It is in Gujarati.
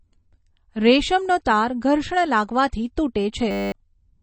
રેશમનો તાર ઘર્ષણ લાગવાથી તૂટે છે.